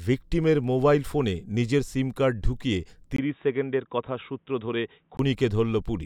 ভিকটিমের মোবাইল ফোনে নিজের সিমকার্ড ঢুকিয়ে তিরিশ সেকেন্ডের কথার সূত্র ধরে খুনিকে ধরল পুলিশ